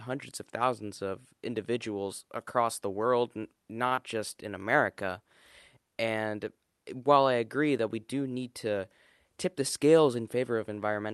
hundreds of thousands of individuals across the world, n- not just in America. And while I agree that we do need to tip the scales in favor of environmentalism